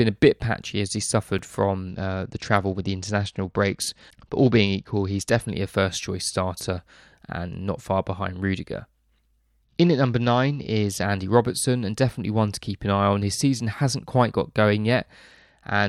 been a bit patchy as he suffered from uh, the travel with the international breaks, but all being equal, he's definitely a first choice starter and not far behind Rudiger. In at number nine is Andy Robertson, and definitely one to keep an eye on. His season hasn't quite got going yet,